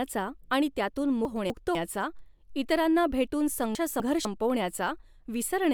आणि त्यातून मुक्त होण्याचा, इतरांना भेटून संघर्ष संपवण्याचा, विसरण्याचा